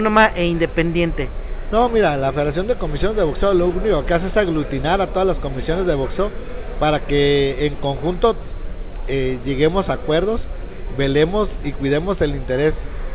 e independiente. No, mira, la Federación de Comisiones de Boxeo lo único que hace es aglutinar a todas las comisiones de boxeo para que en conjunto eh, lleguemos a acuerdos, velemos y cuidemos el interés